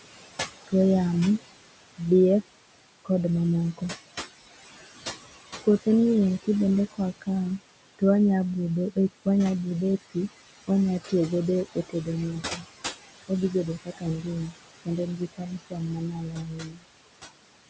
tuo yamo, diep kod mamoko kothe nieki bende kwakao twanyabude e pii wanyatiyogodo e tedo nyuka odhi bedo kaka ndim kendo en gi calcium mamalo ahinya